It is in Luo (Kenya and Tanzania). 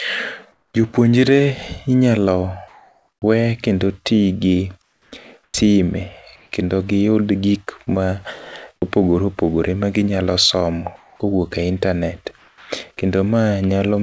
Jopuonjore inyalo we kendo ti gi sime, kendo giyud gik ma opogore opogore ma ginyalo somo koyuok e internet. Kendo mae nyalo